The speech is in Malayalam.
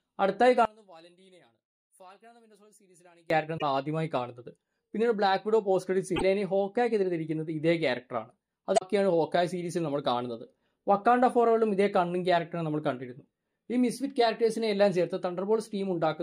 അടുത്തായി കാണുന്നത് വാലന്റീനയാണ് ഫാൽക്കൺ എന്ന സീരീസിലാണ് ഈ ക്യാരക്ടർ നമ്മൾ ആദ്യമായി കാണുന്നത് പിന്നീട് ബ്ലാക്ക് വിഡോ പോസ്റ്റ് ക്രെഡിറ്റ് സീനിൽ ഹോക്കായ്ക്ക് എതിരെ തിരിക്കുന്നത് ഇതേ ക്യാരക്ടറാണ് ബാക്കിയാണ് ഹോക്കായ് സീരീസിൽ നമ്മൾ കാണുന്നത് വക്കാണ്ട ഫോറോളും ഇതേ കണ്ണും ക്യാരക്ടറിനെ നമ്മൾ കണ്ടിരുന്നു ഈ മിസ്ഫിറ്റ് ക്യാരക്ടേഴ്സിനെ എല്ലാം ചേർത്ത് തണ്ടർബോൾസ് ടീം ഉണ്ടാക്കുന്നത്